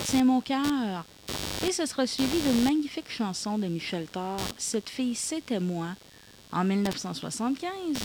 tient mon cœur. Et ce sera suivi d'une magnifique chanson de Michel Thor, Cette fille c'était moi, en 1975,